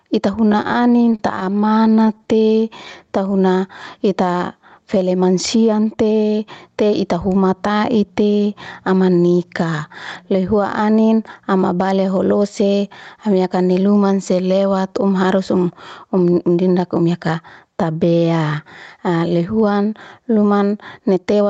itahuna annin ta amanat te tahuna ita felem mansian te te ita huma ta'it te aman nika lehua annin ama bale holo se ami yakan ni luman selewat um harus um um um dindak um ya ka tabea. a lehuan luman ne tewa